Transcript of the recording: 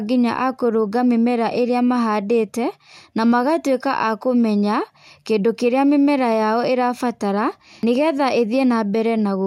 nginya akũrũnga mĩmera ĩrĩa mahandĩte, na magatwĩka akũmenya kĩndũ kĩrĩa mĩmera yao ĩrabatara nĩgetha ĩthiĩ na mbere na